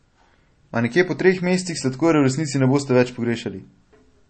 A nekje po treh mesecih sladkorja v resnici ne boste več pogrešali.